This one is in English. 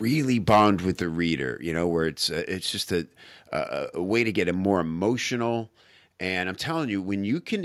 really bond with the reader, you know, where it's, uh, it's just a, a, a way to get a more emotional – and I'm telling you, when you can